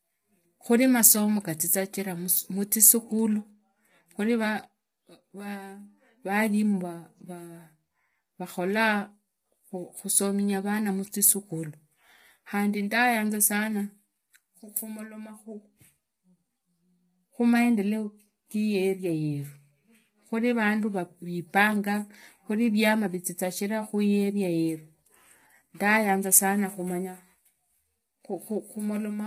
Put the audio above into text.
khuri masomo gazizajira musukhulu khuri valimu vakholaa khusaminya vana musisukhulu khundi ndayanza sana khumoromera khumaendeleo qihieria yenu khuri vandu vibanga khuni vyama vizizashira khuieria yeru, ndayanza khumanya khumoloma